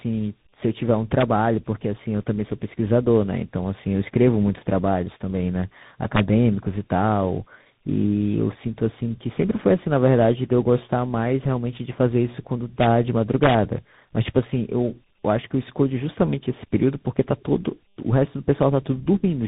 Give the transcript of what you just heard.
assim, se eu tiver um trabalho, porque assim, eu também sou pesquisador, né? Então, assim, eu escrevo muitos trabalhos também, né? Acadêmicos e tal. E eu sinto assim que sempre foi assim, na verdade, de eu gostar mais realmente de fazer isso quando tá de madrugada. Mas tipo assim, eu Eu acho que eu escolho justamente esse período porque tá todo, o resto do pessoal tá tudo dormindo